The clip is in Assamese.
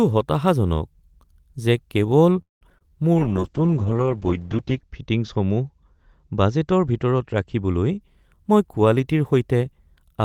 হতাশাজনক যে কেৱল মোৰ নতুন ঘৰৰ বৈদ্যুতিক ফিটিংছসমূহ বাজেটৰ ভিতৰত ৰাখিবলৈ মই কোৱালিটিৰ সৈতে